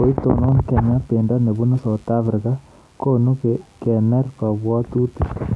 Koitonon Kenya bendo nebunu Sauthafrika konu kener kabwotutik